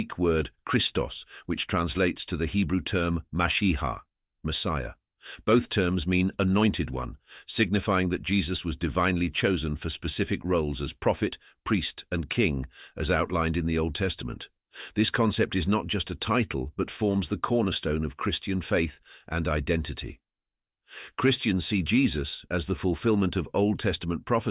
word Christos, which translates to the Hebrew term Mashiach, Messiah. Both terms mean anointed one, signifying that Jesus was divinely chosen for specific roles as prophet, priest, and king, as outlined in the Old Testament. This concept is not just a title, but forms the cornerstone of Christian faith and identity. Christians see Jesus as the fulfillment of Old Testament